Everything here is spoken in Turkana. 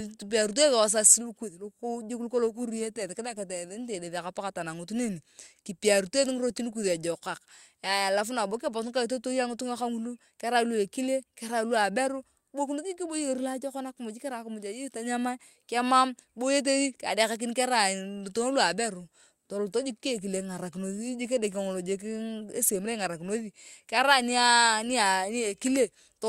eeth wazazi lukolong kiurite esi nitidethek paka tanangut nitokona neke kipiarito eesi ijokak alaf nabo kepot ngikatotoi angifunga ka ngulu kerai lu ekile kerai lua aberu kibokiinoth jik eboyor loajokon keyei akimuj kerai akimuj ayei tonyoma kemam kiboyetei jik adekan karai ngitunga lua aberu toloto jik ka ekile kingarakinoth jik edeke ngolo jik vile ningarikinothi kerai nia nia ekile